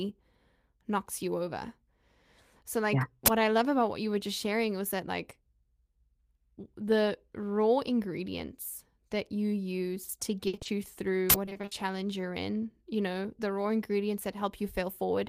knocks you over. So like yeah. what I love about what you were just sharing was that like the raw ingredients that you use to get you through whatever challenge you're in, you know, the raw ingredients that help you fail forward